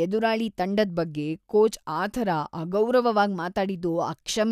ಎದುರಾಳಿ ತಂಡದ್ ಬಗ್ಗೆ ಕೋಚ್‌ ಆ ಥರ ಅಗೌರವವಾಗ್ ಮಾತಾಡಿದ್ದು ಅಕ್ಷಮ್ಯ.